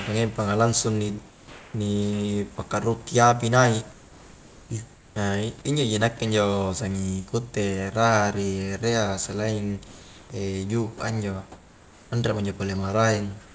pangempanga langsung ni-langsung ni pakkarukki api naik injo ji nakke injo sanging ku utte raha ri erea selaing juku' anjo anre mo pole maraeng